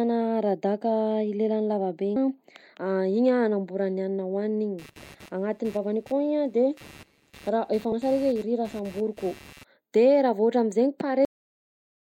ampiasanà radaka i lelany lavabe igny igny a anamboran'ny hanina hohaniny igny, agnatin'ny vavany akao igny de ra- efa mivonona sara izy hoe iry raha samboriko, de raha vao ohatra am'zay paré